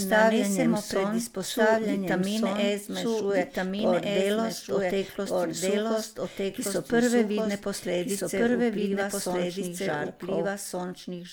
nanesemo pred izpostavljanjem soncu, vitamin E zmanjšuje pordelost, oteklost in suhost, ki so prve vidne posledice vpliva sončnih